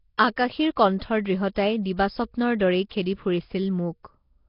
আকাশীৰ কণ্ঠৰ দৃঢ়তাই দিবাস্বপ্নৰ দৰেই খেদি ফুৰিছিল মোক